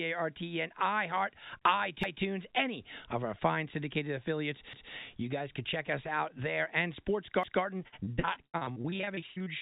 A R T E N, iHeart, iTunes, any of our fine syndicated affiliates. You guys could check us out there and sportsgarten.com. We have a huge